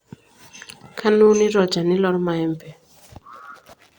Kanu iunito olchani loormaembe?